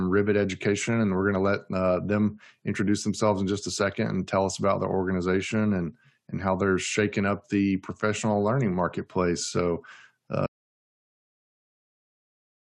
Rivet Education, and we're going to let uh, them introduce themselves in just a second and tell us about their organization and and how they're shaking up the professional learning marketplace. So uh, conversation.